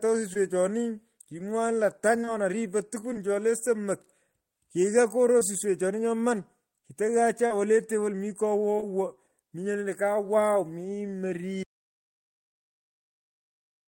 osiwechoni. kimwowanin lo tany ana ripo tukwon chole somok. kighaa koro osiswechoni nyoman. Kito ghaa acha walete wol. mi kowowo. mi nyo lentei kawaw. mi moril.